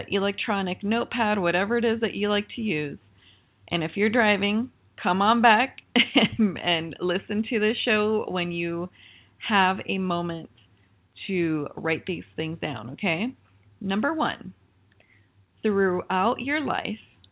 electronic notepad, whatever it is that you like to use. And if you're driving, come on back and listen to the show when you have a moment to write these things down, okay? Number one, throughout your life,